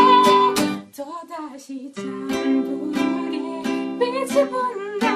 또다시 잠 부르게 빛을 보